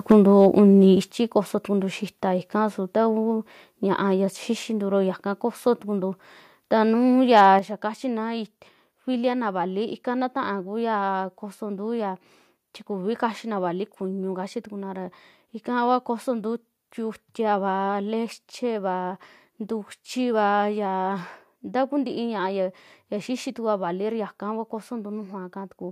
uni ichii koso tukuntu xitaa kaa su tauu ñiaa ya xixintu, ra yaka kosootukuntu ta nuu ya xaa kachina filia na valii, ika ta taa kuxia ya kosoontu ya, chi kuvi kaxiina vali kuñuu kachitukuna ra ika kua kosontu tiutiava, lecheva, ntuchiva yaa ntakuu ntii ñaa ya xixi tukua valii yaka kua kosontu nujuaka tuku,